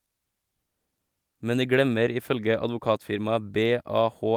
Men de glemmer, ifølge advokatfirmaet BA-HR,